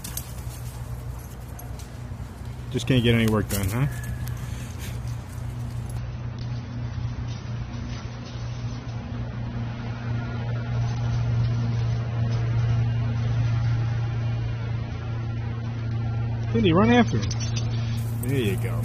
Just can't get any work done, huh? Did run after him? There you go.